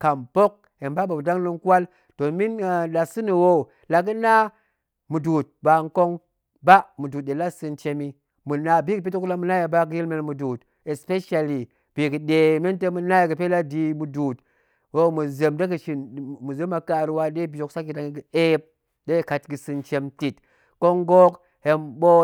kambok hen baɓop dang yit kwal, domin ndasa̱na wo la ga̱na mudʊut ba nkong ba, mudu'ut ɗe la santiem yi, ma̱ na bi ga̱pe dok ma̱nde la məna yi ba ga̱yil men mudu'ut specially bi ga̱ɗe men ta̱ ma̱na yi, ga̱pe. nde la da̱ yi mudu'ut, oh ma̱zem dega̱ shin ma̱zem a karuwa ɗe bi hok ga̱ sake dang yil ga̱ cep ɗega̱ kat yi ga̱ sa̱ntiem ntit, nkong ga̱ hok hen ɓool--